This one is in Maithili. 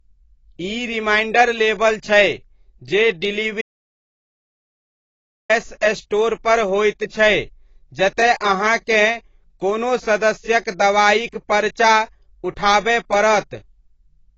इ रिमाइन्डर लेबल छै जे डिलीवरी स्टोरपर होइत छै जतय अहाँकेँ कोनो सदस्यक दवाइक परचा उठाबय पड़त।